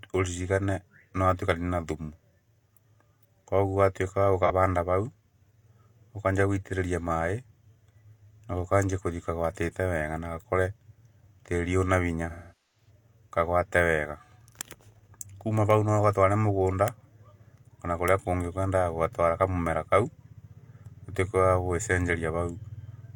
ũririkane nĩwahanda na thumu kuogwo ũgatuĩka wagũgahanda hau, ũkanjia gũitĩrĩria maĩ nagakanjia kũwata wega na gakũre tĩĩri wĩna hinya kagwate wega. Kuuma hau noũgatware mũgũnda kana kũrĩa kũngĩ ũkwendaga gũgatwara kamũmera kau ũtuĩke wagũgacenjeria hau